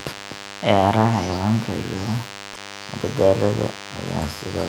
Ciyaaraha xayawaanka iyo madadaalada ayaa sidoo